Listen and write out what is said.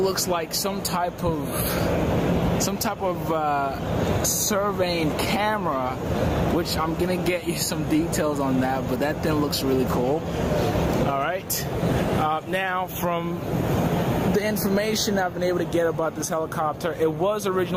looks like some type of some type of uh, surveying camera, which I'm gonna get you some details on that. But that thing looks really cool. All right. Uh, now from the information I've been able to get about this helicopter, it was originally